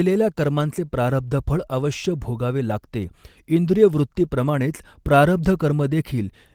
केलेल्या कर्मांचे प्रारब्धफळ अवश्य भोगावे लागते इंद्रियवृत्तीप्रमाणेच प्रारब्ध कर्म देखील